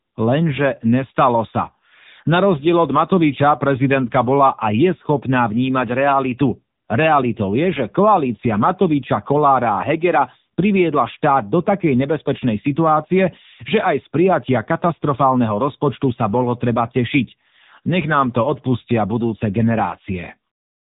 Lenže nestalo sa. Na rozdiel od Matoviča prezidentka bola a je schopná vnímať realitu. Realitou je, že koalícia Matoviča, Kolára a Hegera priviedla štát do takej nebezpečnej situácie, že aj z prijatia katastrofálneho rozpočtu sa bolo treba tešiť. Nech nám to odpustia budúce generácie.